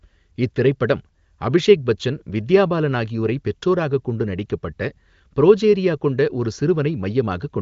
இத்திரைப்படம் அபிஷேக் பச்சன் வித்யா பாலன் ஆகியோரைப் பெற்றோராகக்கொண்டு நடிக்கப்பட்ட ப்ரோஜேரியா கொண்ட ஒரு சிறுவனை மையமாகக்